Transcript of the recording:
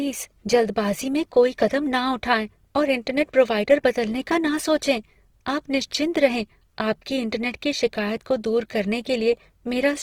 please जल्दबाज़ी में कोई कदम न उठाएँ और इंटरनेट प्रोवाइडर बदलने का ना सोचें, आप निश्चिंत रहें आपकी इंटरनेट की शिकायत को दूर करने के लिए मेरा